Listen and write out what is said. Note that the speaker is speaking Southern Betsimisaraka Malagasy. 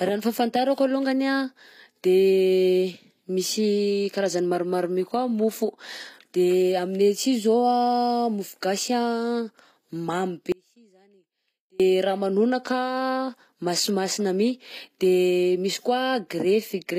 Raha ny fahafantarako alongany anh de misy karazany maromaro mi koa mofo, de aminay atsy zao anh mofo gasy anh mamy be de ramanonaka masimasina mi; de misy koa grefy,